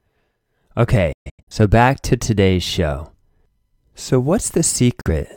Okay. So, back to today's show. So, what's the secret